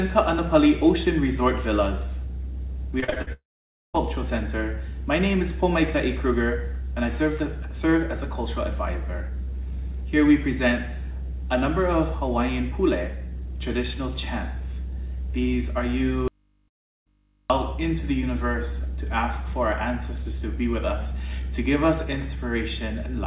Ka'anapali Ocean Resort Villas. We are at the Cultural Center. My name is Pomaika E. Kruger, and I serve, the, serve as a cultural advisor. Here we present a number of Hawaiian pule, traditional chants. These are used out into the universe, to ask for our ancestors to be with us, to give us inspiration and